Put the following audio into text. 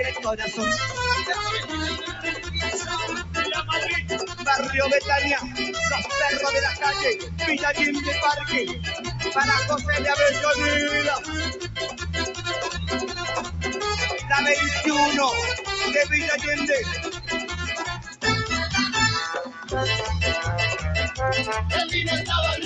Hey.